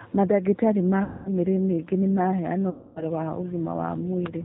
Mandagĩtarĩ ma bamĩrĩ ningĩ nĩmaheanaga wa ũgima wa mwĩrĩ